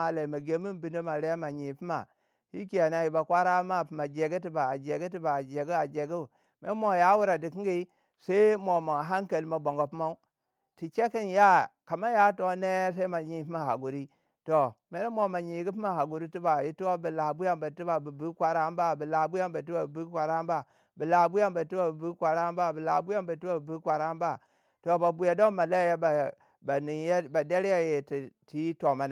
lai, ma gomin bindau ma re ma nye pina. shikenan yi ba kwarama fina jegu tiba a jegu a jegu tiba a jegu a jegu. Mer mo ma ya wurei dikingi. sai mo- mo ma hankali mo bongo pimai. tiche kin ya, ka ma yatonone sai ma nye fina hakuri. Toh. mere mo ma nyigu pima hakuri tiba ito bi labuya bir tiba. bu bigu kwaranba bi labuya bir tiba bi bugu kwaranba bu labuya bur tuba. bu bugu kwarenba bu labuya bur tiba. bu bigu kwaranba. Toh babuya don ma leua a ba ningya ba derya ir ti- ti tomo